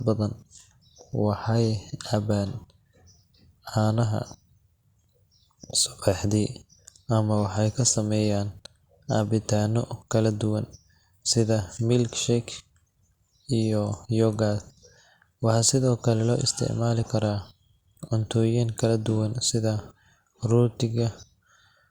badan waxay caanaha cabaan subaxii ama waxay ka sameeyaan cabitaanno kala duwan sida milkshake iyo yogurt. Waxaa sidoo kale loo isticmaalaa karinta cuntooyin kala duwan sida rootiga,